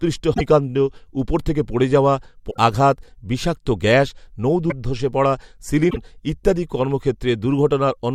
অগ্নিকাণ্ড, উপর থেকে পড়ে যাওয়া, আঘাত, বিষাক্ত গ্যাস, নৌ ধসে পড়া, সিলিন্ডার ইত্যাদি কর্মক্ষেত্রে দুর্ঘটনার